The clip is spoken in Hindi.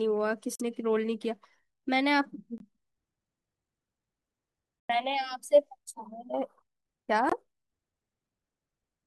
हुआ किसने रोल नहीं किया मैंने आप मैंने आपसे पूछा है क्या